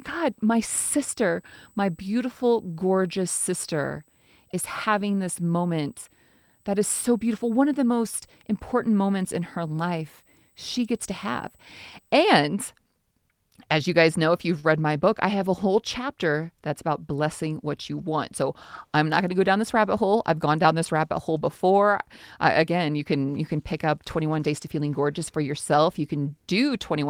God, my sister, my beautiful, gorgeous sister is having this moment that is so beautiful, one of the most important moments in her life she gets to have. And as you guys know, if you've read my book, I have a whole chapter that's about blessing what you want. So I'm not going to go down this rabbit hole. I've gone down this rabbit hole before. Uh, again, you can you can pick up 21 Days to Feeling Gorgeous for yourself. You can do 21